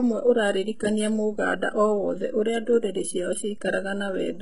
ũrarĩrĩkania Mũganda o wothe ũrĩa ndũrĩrĩ ciao cĩaikaraga na wendo.